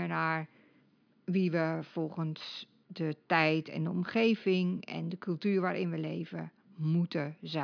naar wie we volgens de tijd en de omgeving en de cultuur waarin we leven moeten